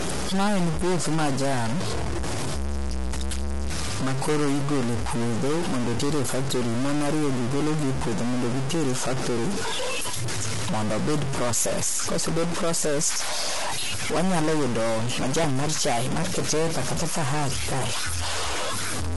Ma en puoth majan makoro igole puodho mondo oter e factory. Mon ariyo go golo gie puodho modo giter e factory mondo obed processed. Kosebed processed wanyalo yudo majan mar katepa kata fahari kae.